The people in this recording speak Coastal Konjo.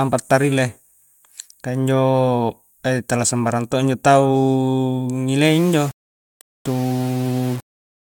lampa tarile ka injo tala sambarang to injo tau ngilei injo tu